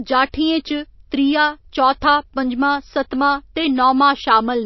जाठियें च त्रिया, चौथा, पंजमां, सतमां ते नौमां शामल